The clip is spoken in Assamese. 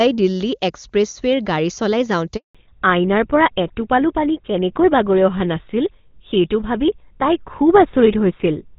দিল্লী এক্সপ্ৰেছৱে'ৰে গাড়ী চলাই যাওঁতে আইনাৰ পৰা এটোপালো পানী কেনেকৈ বাগৰি অহা নাছিল সেইটো ভাবি তাই খুব আচৰিত হৈছিল